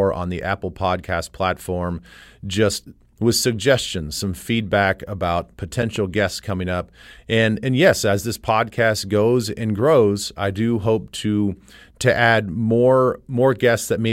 on the apple podcast platform just with suggestions, some feedback about potential guests coming up. And and yes, as this podcast goes and grows, I do hope to to add more more guests that